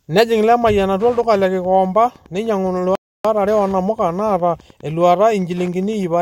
Nejiing Lemayian atua olduka le Gikomba neinyangu iluat are oonamuka naata eluata injilingini iip